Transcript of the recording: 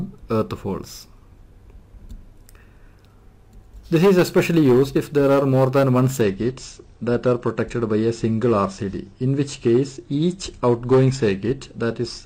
earth faults. This is especially used if there are more than one circuits that are protected by a single RCD, in which case each outgoing circuit that is